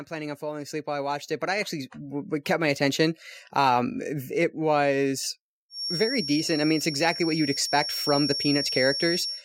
planning on falling asleep while I watched it, but I actually w- kept my attention. Um, it was very decent. I mean, it's exactly what you'd expect from the Peanuts characters.